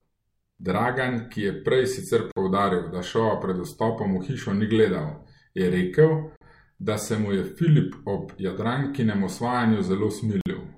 Dragan, ki je prej sicer poudaril, da šova pred vstopom v hišo ni gledal, je rekel, da se mu je Filip ob Jadrankinem osvajanju zelo smilil.